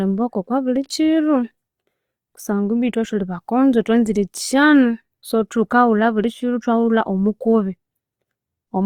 emboka okwa bulhikiro kusangwa ibwa ithwe thulhibakonzo thwanzire ekishano, so thukaghulha obulhikiro ithwaghulha omukubi